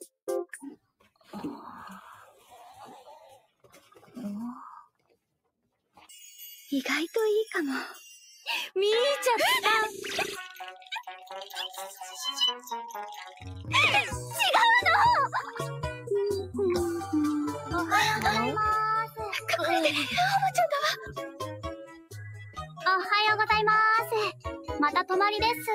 意外といいかも見えちゃったおちゃんだわおはようございますまた泊まりです